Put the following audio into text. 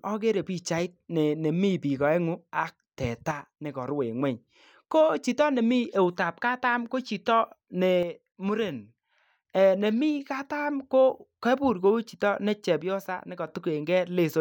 ogere pichait ne nemi bik oengu ak teta nekoru eng ngwony ko chito nemi eutab katam ko chito ne muren eeh nemi katam ko kobur kou chito ne chepyosa nekotugengen lesoit